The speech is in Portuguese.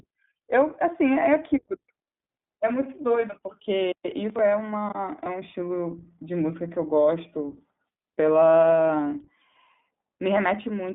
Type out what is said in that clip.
Eu, assim, é aquilo. É muito doido, porque isso é, uma, é um estilo de música que eu gosto pela me remete muito